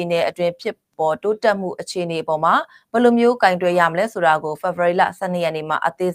ည်နယ်အတွင်းဖြစ်ပေါ်တိုးတက်မှုအခြေအနေပေါ်မှာဘယ်လိုမျိုးကင်တွယ်ရမလဲဆိုတာကို February 12ရက်နေ့မှာအသေး